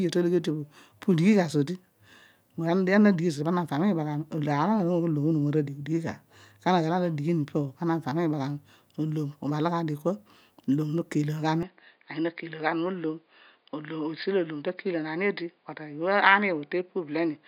idigha to loghi odi bho ka na aghi na digh mozapo iph bhe pu loghor aghol ana na va bagham, olo ubal gha dio kua olom mo kilaan gha ni, ani na kilaan gha ni modon esilo olom ta kilaan ani odi but ibha nni bho ta pu beleni